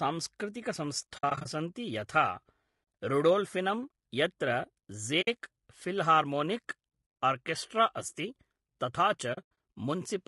सांस्कृतिकसंस्थाः सन्ति यथा, रूडोल्फिनम्, यत्र ज़ेक् फिल्हार्मोनिक् आर्केस्ट्रा अस्ति, तथा च